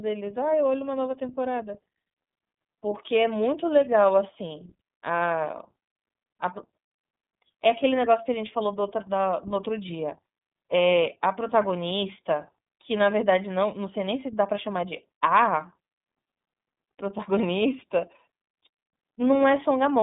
eles. Ah, eu olho uma nova temporada. Porque é muito legal, assim. A... a- É aquele negócio que a gente falou do outro... da- no outro dia. É a protagonista, que na verdade não. Não sei nem se dá pra chamar de a protagonista, não é Songamonga,